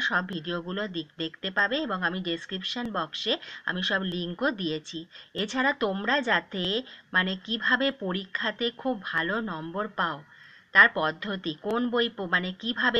সব ভিডিওগুলো দিক দেখতে পাবে এবং আমি ডেসক্রিপশান বক্সে আমি সব লিঙ্কও দিয়েছি এছাড়া তোমরা যাতে মানে কিভাবে পরীক্ষাতে খুব ভালো নম্বর খবর পাও তার পদ্ধতি কোন বই মানে কিভাবে